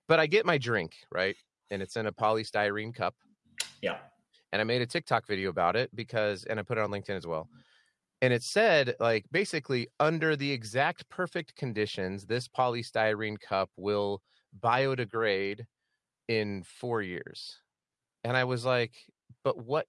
but I get my drink, right? And it's in a polystyrene cup. Yeah. And I made a TikTok video about it because, and I put it on LinkedIn as well and it said like basically under the exact perfect conditions this polystyrene cup will biodegrade in four years and i was like but what